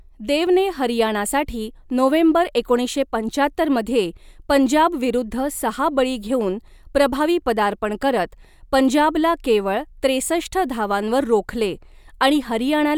देवने हरियाणासाठी नोव्हेंबर एकोणीसशे पंचाहत्तरमध्ये पंजाबविरुद्ध सहा बळी घेऊन प्रभावी पदार्पण करत पंजाबला केवळ त्रेसष्ट धावांवर रोखले आणि हरियाणाला